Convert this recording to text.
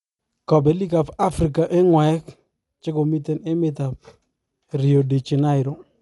kapeliig ap Africa en ngwaek chegomiten emet ap Rio-de Janairo